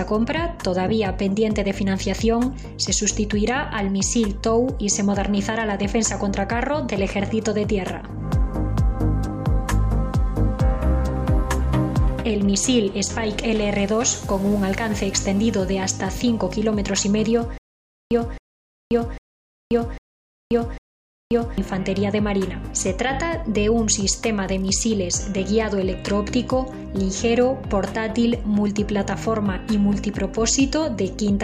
compra, todavía pendiente de financiación, se sustituirá al misil TOW y se modernizará la defensa contracarro del Ejército de Tierra. el misil Spike LR-2 con un alcance extendido de hasta 5 kilómetros y medio Infantería de Marina. Se trata de un sistema de misiles de guiado electroóptico, ligero, portátil, multiplataforma y multipropósito de quinta